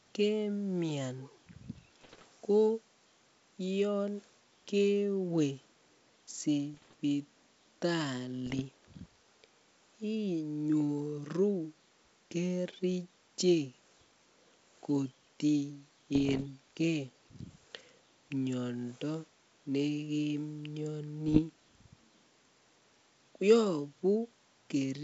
kemian ko yoon kewee sipitali inyoru kerichek kotienge miondo nekemioni, yobu